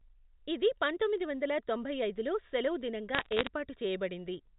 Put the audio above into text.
ఇది పంతొమ్మిది వందల తొంభై ఐదులో సెలవు దినంగా ఏర్పాటు చేయబడింది.